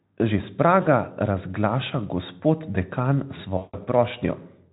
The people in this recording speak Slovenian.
Že s praga razglaša gospod dekan svojo prošnjo.